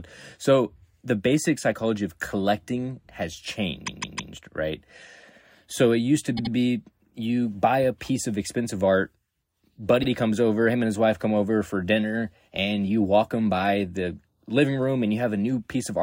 So, the basic psychology of collecting has changed, right? So, it used to be you buy a piece of expensive art. Buddy comes over, him and his wife come over for dinner, and you walk them by the living room and you have a new piece of